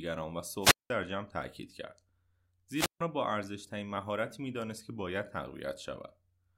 دیگران و صحبت در جمع تاکید کرد زیرا را با ارزشترین مهارتی میدانست که باید تقویت شود